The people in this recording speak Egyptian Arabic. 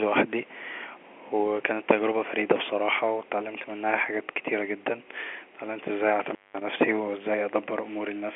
لوحدي وكانت تجربة فريدة بصراحة واتعلمت منها حاجات كتيره جدا اتعلمت ازاي اعتمد نفسي وازاي أدبر اموري